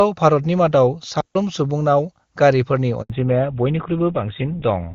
भारतनि मादाव साफ्रोम सुबुंनाव गारिफोरनि अनजिमाया बयनिख्रुयबो बांसिन दं।